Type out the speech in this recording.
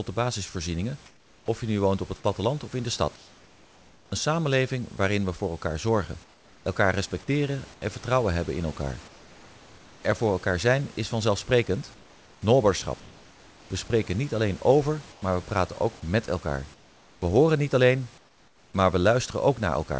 de basisvoorzieningen, of je nu woont op het platteland of in de stad. Een samenleving waarin we voor elkaar zorgen, elkaar respecteren en vertrouwen hebben in elkaar er voor elkaar zijn is vanzelfsprekend noberschap. We spreken niet alleen over, maar we praten ook met elkaar. We horen niet alleen, maar we luisteren ook naar elkaar.